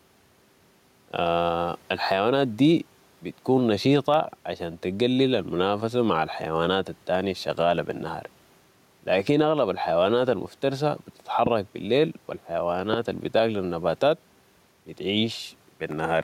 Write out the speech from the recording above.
الحيوانات دي بتكون نشيطة عشان تقلل المنافسة مع الحيوانات التانية الشغالة بالنهار ، لكن اغلب الحيوانات المفترسه بتتحرك بالليل و الحيوانات البتاكل النباتات بتعيش بالنهار